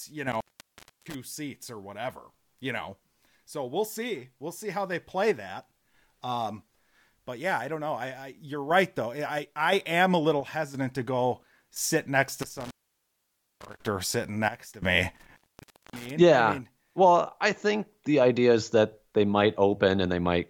you know seats or whatever you know so we'll see we'll see how they play that um but yeah i don't know i, I you're right though i i am a little hesitant to go sit next to sitting next to me. Yeah. I mean, well, I think the idea is that they might open and they might